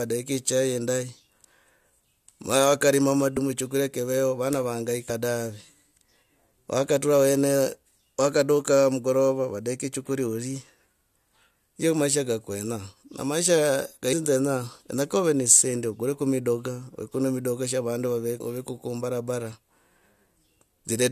adeke echai yindanyi. Ma wakarima maduma maduma. Choguria kiveho vana vahangaika dave. Wakatura weneo. wakaduka amugorova vadeke choguria. ndio maisha ka kwenyaa. Maisha ka inzi nzeyaa kenyaka ov ne dzisendi. Okureko midoga. Okure midoga sha vandu vaveko, vaveko kumbarabara. Zireteko